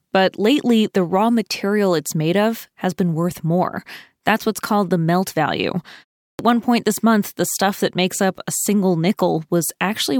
but lately the raw material it's made of has been worth more. That's what's called the melt value. At one point this month, the stuff that makes up a single nickel was actually